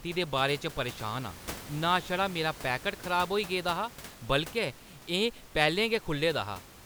दे बारे च परेशान आं। ना छड़ा मेरा पैकट खराब होई गेदा हा, बल्के एह् पैह्‌लें गै खु'ल्ले दा हा!